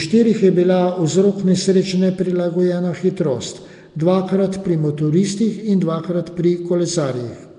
štirih je bila vzrok nesreč neprilagojena hitrost, dvakrat pri motoristih in dvakrat pri kolesarjih.